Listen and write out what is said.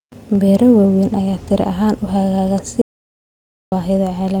Beero waaweyn ayaa tiro ahaan u hagaaga si baahida caalamiga